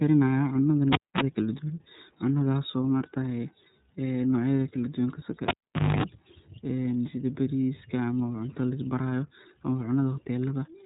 lakarinayaa. Cunadaas oo yaa kaladuwan ah sidha bariska ama cuna lais barayo ama cunada hotelada